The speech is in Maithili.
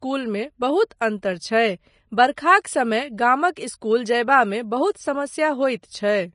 इस्कूलमे बहुत अन्तर छै, बरखाक समय गामक स्कूल जयबामे बहुत समस्या होइत छै।